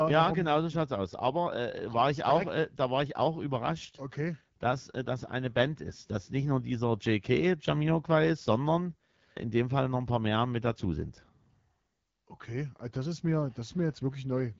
da. Ja, darum. genau so schaut es aus. Aber, äh, ah, war ich auch, äh, da war ich auch überrascht, okay. dass äh, das eine Band ist, dass nicht nur dieser JK Jamiroquai ist, sondern in dem Fall noch ein paar mehr mit dazu sind. Okay, also das ist mir, das ist mir jetzt wirklich neu.